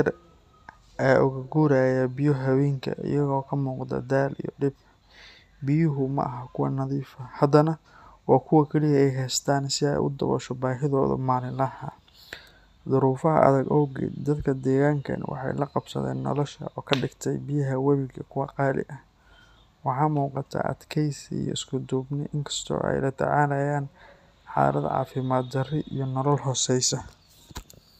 yar ayaa uga guraya biyo haweenka, iyagoo ka muuqda daal iyo dhib. Biyuhu ma aha kuwo nadiif ah, haddana waa kuwa kaliya ee ay haystaan si ay u daboosho baahidooda maalinlaha ah. Duruufaha adag awgeed, dadka deegaankan waxay la qabsadeen nolosha oo ka dhigtay biyaha webiga kuwo qaali ah. Waxa muuqata adkaysi iyo isku-duubni, inkasta oo ay la tacaalayaan xaalad caafimaad darro iyo nolol hooseysa.